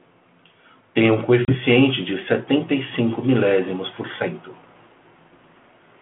Tem um coeficiente de setenta e cinco milésimos por cento.